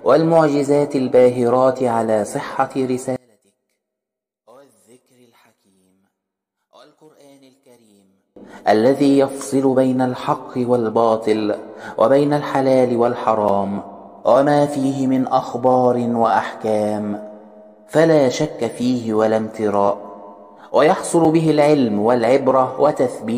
والمعجزات الباهرات على صحة رسالتك والذكر الحكيم والقرآن الكريم الذي يفصل بين الحق والباطل وبين الحلال والحرام وما فيه من أخبار وأحكام فلا شك فيه ولا امتراء ويحصل به العلم والعبرة وتثبيت